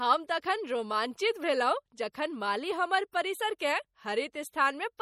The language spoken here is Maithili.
हम तखन रोमांचित भेलहुँ जखन माली हमर परिसरकेँ हरित स्थानमे